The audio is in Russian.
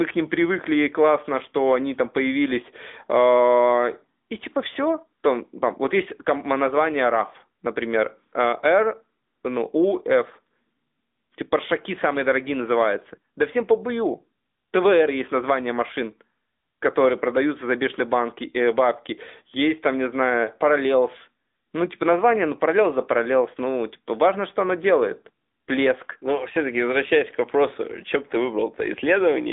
мы к ним привыкли, и классно, что они там появились, а, и типа все, там, там вот есть название RAF, например, R, а, ну, U, F, типа шаки самые дорогие называются, да всем по ТВР есть название машин, которые продаются за бешеные банки, э, бабки. Есть там, не знаю, Parallels. Ну, типа название, ну, Parallels за Parallels. Ну, типа, важно, что оно делает. Плеск. Ну, все-таки, возвращаясь к вопросу, что бы ты выбрал-то, исследование